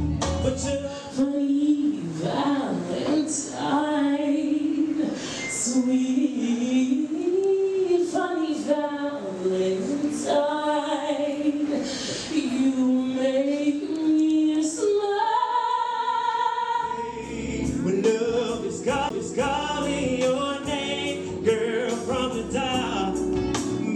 But you're funny valentine, sweet. to die,